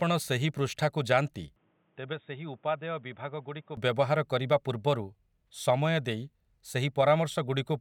ଆପଣ ସେହି ପୃଷ୍ଠାକୁ ଯାଆନ୍ତି, ତେବେ ସେହି ଉପାଦେୟ ବିଭାଗଗୁଡ଼ିକୁ ବ୍ୟବହାର କରିବା ପୂର୍ବରୁ ସମୟ ଦେଇ ସେହି ପରାମର୍ଶଗୁଡ଼ିକୁ